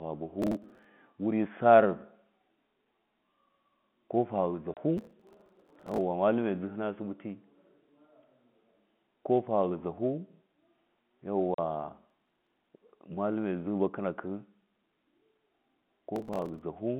fa bafu wari sarko fa ghɨjahu mallami zihi ba kɨnaki kofa ghɨjahu